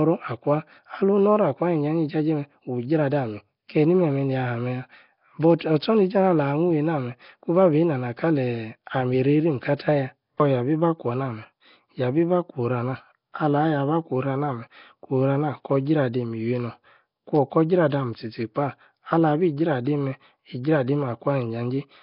akwa. alun-nor-ror akwayi-nj́a-je-nja-jei meh. wi-jrada-mi. keeh-ni-meh-meh nīa-hameyah but. otchor-neije-alah-hnun eina meh. kuba-bi na-nah kala eeh-ameī rei-rim katayah. kor-yabī ba kwor-nah-meh. yabī-ba-kwo-oranah. alayah-ba kwo-ranah meh. kwo-ranah meh. kwo-oranah kor jradi-miwieinor. kwor kor-jradam tchi-tchi kpaah. ala-bi jragím meh. i-jradim akwa-yi nj́a-j̄eī.